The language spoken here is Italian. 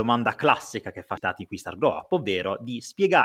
domanda classica che faccio intervistati qui in Start Grow Up, ovvero di spiegare